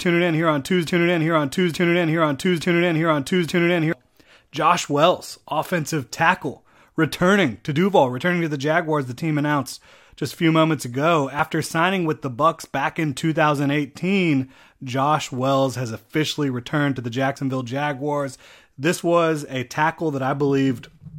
Josh Wells, offensive tackle, returning to Duval, returning to the Jaguars, the team announced just a few moments ago. After signing with the Bucs back in 2018, Josh Wells has officially returned to the Jacksonville Jaguars. This was a tackle that I believed